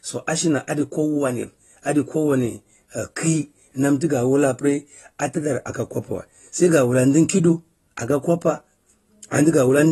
so ashina adi kowani adi kowani kin am tiga watch apir atigir aka kwapa wa segawah dukhidi aka kwapa andgapir